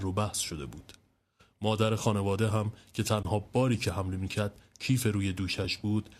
و بحث شده بود. مادر خانواده هم که تنها باری که حمله میکرد کیف روی دوشش بود